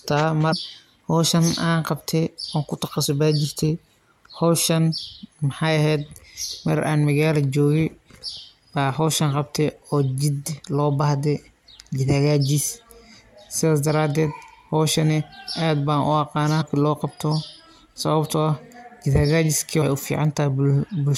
mar kabtey oo kutaqasusey ano maqal jogee aan howshan kabtey oo jiid hakajis lobahtey sidhas dareed howshan aad baan uaqana sidha lokabto sababto eh jiidka wanagsan waxay uficantahay